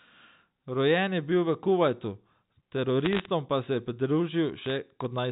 Rojen je bil v Kuvajtu, teroristom pa se je pridružil že kot